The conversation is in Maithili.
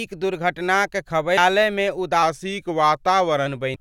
दुर्घटनाक खबरिसँ कार्यालयमे उदासीक वातावरण बनि